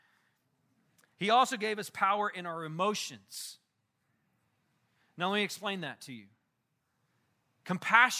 He also gave us power in our emotions. Now, let me explain that to you. Compassion